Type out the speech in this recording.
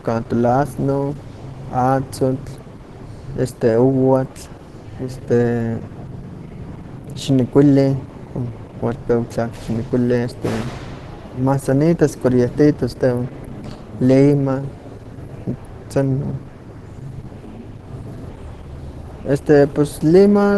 ohka tulazno, atzotl, este owatl, este xinekuili, kualpewa tla xinekuili, mazanitas corientitas tehwan, lima, san inon. Este pus lima